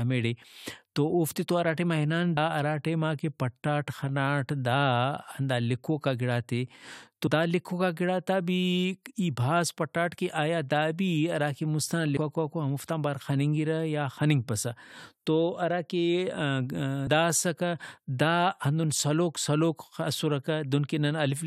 ہمیڑے۔ تو اوفتے تو ہرا ٹائما ہنان دا ہرا ٹائماکہ پٹاٹ خناٹ دا ہندا لکھوکا گڑاتے تو دا لکھوکا گڑاتا بھی ای بھاز پٹاٹ کہ آیا دا بھی ہرا کہ مُست ئنا لکھوکاکو ہموفتان بار خننگرہ یا خننگپسہ۔ تو ہراکہ دا اسکہ دا ہندن سلوک سلوک اسرکہ دہن کہ نن الف